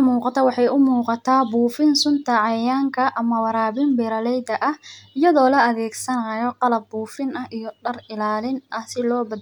kamuqata waxey umuqataa buufin sunta cayayanka [c]ama[c] waraabin beraleyda ah iyadho laadhegsanayo qalab buufin ah iyo dar ilaalin ah so loo